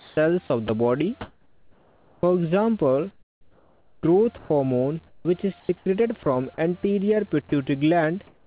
cells of the body. For example, growth hormone which is secreted from anterior pituitary gland